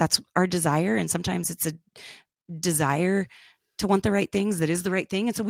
that's our desire and sometimes it's a desire to want the right things that is the right thing and so we